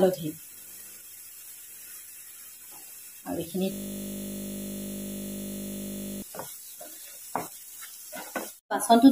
হালধি আৰু এইখিনি বাচনটোত